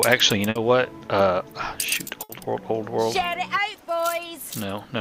actually, you know what? Uh, shoot, old world, old world. it out, no, no,